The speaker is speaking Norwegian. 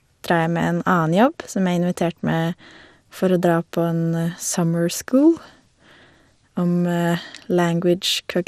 drar jeg med en annen jobb som jeg er invitert med for å dra på en summer school om language,